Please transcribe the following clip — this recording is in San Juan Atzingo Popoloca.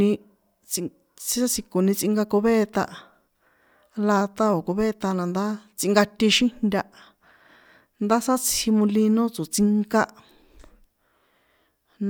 ni nts sátsjikoni tsinka cubeta, lata o̱ cubeta landá tsꞌinkate xíjnta ndá satsji molino tso̱tsinká,